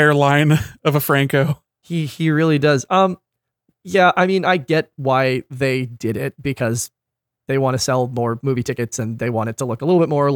hairline of a Franco. He he really does. Um, yeah, I mean, I get why they did it because they want to sell more movie tickets and they want it to look a little bit more